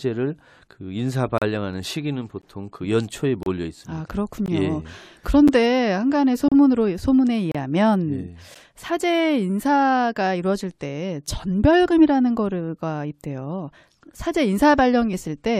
사제를 그 인사 발령하는 시기는 보통 그 연초에 몰려 있습니다. 아 그렇군요. 예. 그런데 한간의 소문으로 소문에 의하면 예. 사제 인사가 이루어질 때 전별금이라는 거가 있대요. 사제 인사 발령이 있을 때